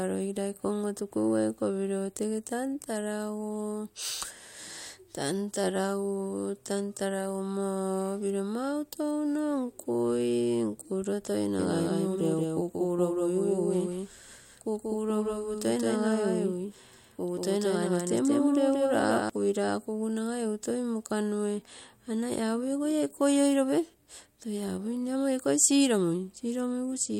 igikogiraiko on-otukui ei kopiro tege tantaragu, tantaragu, tantaragumo piro mau touno nkui, koro toi nagai mureugu kukuropuigu uii. Kukuropuigui toi nagai uii, ugu toi nagai tea mureugu lakwi, lakugu nagai toi monanue, anai toi apui, ogoi iko oioirope egu toi apwi nne amo eikoi siromui, siromuigu